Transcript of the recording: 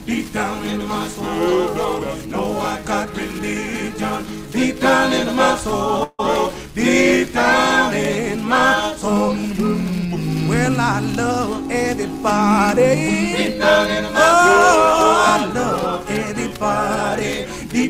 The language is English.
deep down in my soul. Oh, know I got religion deep down in my soul. Deep down in my soul. Well, I love everybody. Deep down in my oh, soul. Oh, I love everybody. Deep